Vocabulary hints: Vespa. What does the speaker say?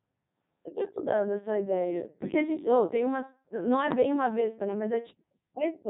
eu tô estudando essa ideia. Porque a gente, oh, tem umas, não é bem uma Vespa, né? Mas é tipo Vespa.